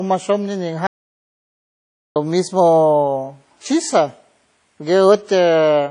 guma shom niñinja lo mismo chiza gue yete